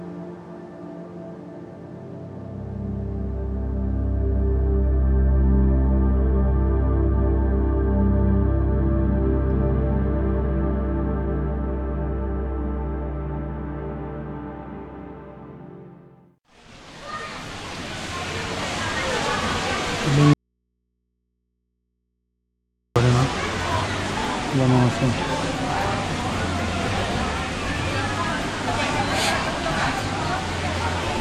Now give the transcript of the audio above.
আগ্ৰহী মাছ বনোৱা আছে